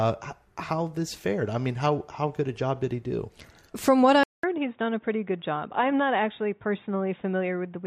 uh, how this fared? I mean, how how good a job did he do? from what I've heard, he's done a pretty good job. I'm not actually personally familiar with the